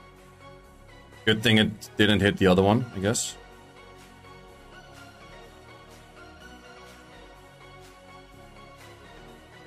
Good thing it didn't hit the other one, I guess.